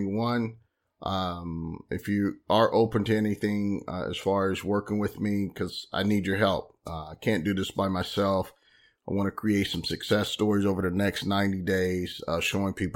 2021. Um, if you are open to anything uh, as far as working with me, because I need your help. Uh, I can't do this by myself. I want to create some success stories over the next 90 days, uh, showing people